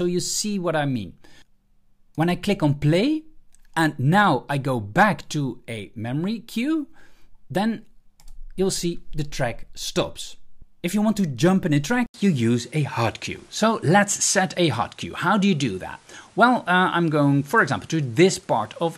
you see what I mean. When I click on play, and now I go back to a memory cue, then you'll see the track stops. If you want to jump in a track, you use a hot cue. So let's set a hot cue. How do you do that? Well, uh, I'm going, for example, to this part of